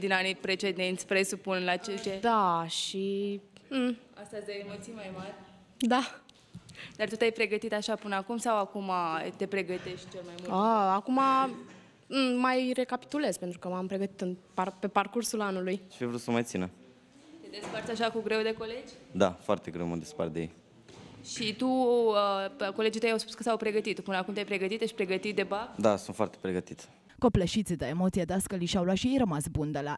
din anii precedenți, presupun, la ce... ce... Da, și... Mm. Asta de emoții mai mari? Da. Dar tu te-ai pregătit așa până acum sau acum te pregătești cel mai mult? A, acum mm, mai recapitulez, pentru că m-am pregătit în par, pe parcursul anului. Și vreau să mai țină. Te desparți așa cu greu de colegi? Da, foarte greu mă despart de ei. Și tu, uh, colegii tăi au spus că s-au pregătit. Până acum te-ai pregătit? Ești pregătit de ba? Da, sunt foarte pregătit. Copleșiți de emoție, dascălii și-au luat și ei rămas bun de la